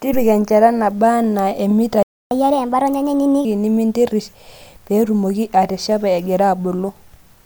Tipika enchata naaba anaa imitai are embata ornyanyai nieniki nimintirrish, peetumoki ateshepa egira abulu.